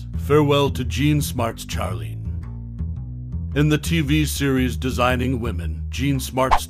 Farewell to Jean Smart's Charlene. In the TV series Designing Women, Jean Smart